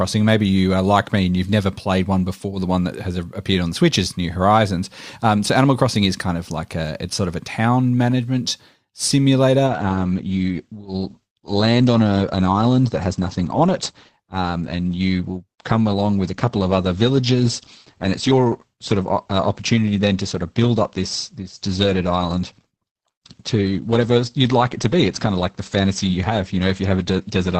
Crossing, maybe you are like me and you've never played one before. The one that has appeared on the Switch is New Horizons. Um, so Animal Crossing is kind of like a it's sort of a town management simulator. Um, you will land on a, an island that has nothing on it, um, and you will come along with a couple of other villagers, and it's your sort of uh, opportunity then to sort of build up this this deserted island to whatever you'd like it to be. It's kind of like the fantasy you have. You know, if you have a de- desert